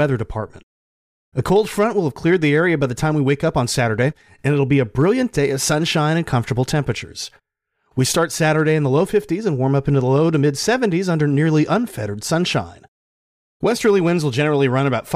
weather department. A cold front will have cleared the area by the time we wake up on Saturday, and it'll be a brilliant day of sunshine and comfortable temperatures. We start Saturday in the low 50s and warm up into the low to mid 70s under nearly unfettered sunshine. Westerly winds will generally run about